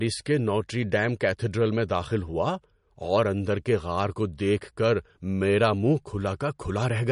Paris کے Notre Dame cathedral میں داخل ہوا، اور اندر کے غار کو دیکھ کر میرا منہ کھلا کا کھلا رہ